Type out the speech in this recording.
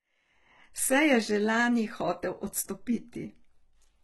Saj je že lani hotel odstopiti.